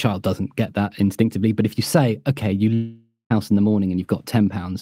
child doesn't get that instinctively. But if you say, okay, you house in the morning and you've got £10,